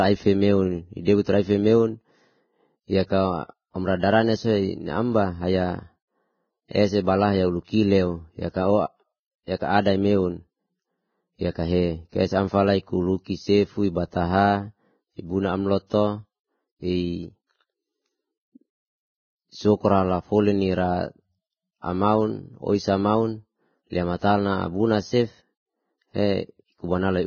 fe meun, idebuturai fe meun yaka omradarai seini am bahaya. Eza bahaheluki leu ye kauwa ye kaada meun, ye kahe, am falai kuluki sefu ibataha ibuna am loto, ei sukral lafolinira amaun woi samaun, le mata alna buna sev, ei ikubunai ei